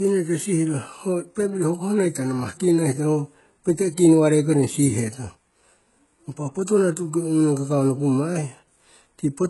kine'e kite sihiro ho femili hokoh noita namah kinoi hetong, ho pete'e kinowarei koring sihetong. Impa potuwana tu'uki ong ngi nong kakau nopummo ai, ti